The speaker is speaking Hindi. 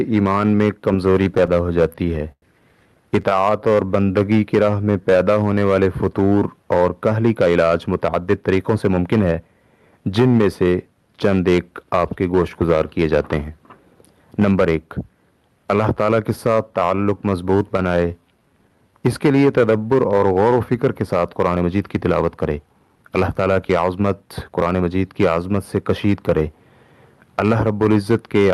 ईमान में कमज़ोरी पैदा हो जाती है इतात और बंदगी की राह में पैदा होने वाले फतूर और कहली का इलाज मुतद तरीक़ों से मुमकिन है जिनमें से चंद एक आपके गोश गुजार किए जाते हैं नंबर एक अल्लाह ताला के साथ ताल्लुक़ मजबूत बनाए इसके लिए तदब्बर और गौर व फिक्र के साथ कुरान मजीद की तिलावत करे अल्लाह ताला की आज़मत कुरान मजीद की आज़मत से कशीद करे अल्लाह रब्ज़त के